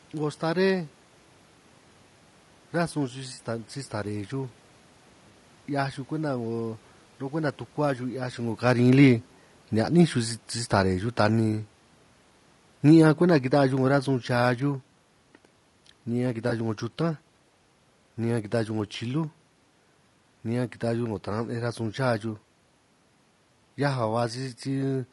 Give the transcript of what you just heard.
'Ngo staré rasun xuj si stare xuj 'hiaj xuj kwenta, 'ngo kwenta tukua xuj 'hiaj xuj 'ngo karin li ni a'nín xuj si stare tani ni'ñan kwenta kita'a xuj 'ngo rasuun cha xuj, ni'ñan kita'a xuj 'ngo chutanj ni'ñan kita'a xuj 'ngo chilúj, ni'ñan kita'a xuj 'ngo taran nej rasun cha xuj 'hiaj a' ba si si